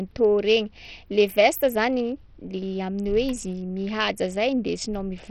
manteau regny. Le veste zany le amin’ny hoe izy mihaja zay kndesinao